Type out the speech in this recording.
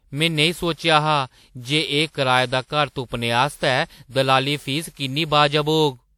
में नेईं सोचेआ हा जे एह् कराए दा घर तुप्पने आस्तै दलाली फीस किन्नी वाजब होग!